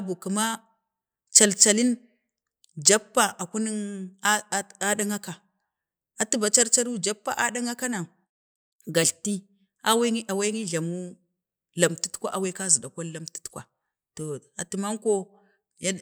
kuma lakabu, jappa a ku nang, a'a dang aka, atu ba calcalin jappa ɗan aka na, galtati awaini glamu, lamtukwa wai kazidagwan, daku lamtutkwa, to atu manko ya